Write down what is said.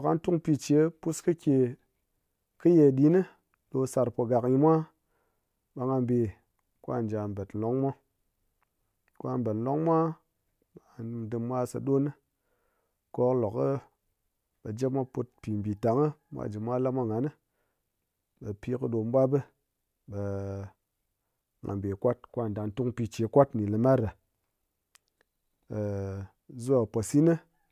ngha tung pichi kɨ pus kɨ ye ke ɗo sarpogak gyimwa ɓe ngha be ka̱ ji ngha bat longmwa, kwa bat longmwa kɨ mwa dim mwa sa ɗon ni ko kɨ lok kɨ ɓe japmwa put pi mbitang mwa ji mwa lamwa nghani ɓe pi kɨ ɗom ɓwapɓi ɓe- ngha be kwat kwa dim ngha tung piche kwat ɗin limar ɗa, zuwa posin ŋi